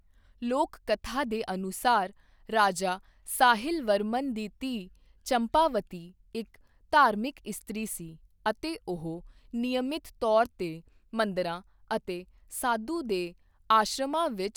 ਲੋਕ ਕਥਾ ਦੇ ਅਨੁਸਾਰ, ਰਾਜਾ ਸਾਹਿਲ ਵਰਮਨ ਦੀ ਧੀ ਚੰਪਾਵਤੀ ਇੱਕ ਧਾਰਮਿਕ ਇਸਤਰੀ ਸੀ ਅਤੇ ਉਹ ਨਿਯਮਿਤ ਤੌਰ 'ਤੇ ਮੰਦਰਾਂ ਅਤੇ ਸਾਧੂ ਦੇ ਆਸ਼ਰਮਾਂ ਵਿੱਚ